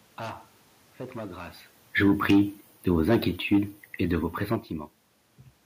Ah ! faites-moi grâce, je vous prie, de vos inquiétudes et de vos pressentiments.